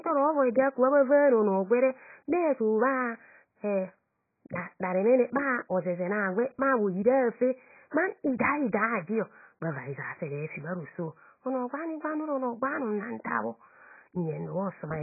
ntoro voibe aka bhavavna onor gwere bhetu bha e raremene e bha ozezene agwe bha bhoyirai afe bha hidahi daji bhava izase bhefi bharoso ono gwani gwani ora onor gwanum nnata bhonzenor bhosumareton